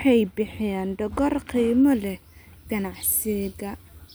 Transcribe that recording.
waxay bixiyaan dhogor qiimo leh ganacsiga.